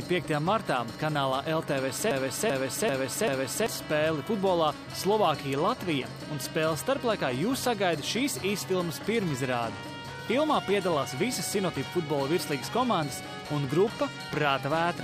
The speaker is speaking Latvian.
25. martā, kanālā LTV7 pārbaudas spēli futbolā Slovākija-Latvija un spēles starplaikā jūs sagaida šīs izfilmas pirmizrādi. Filmā piedalās visas Sinotipa futbola virslīgas komandas un grupa Prāta vētra.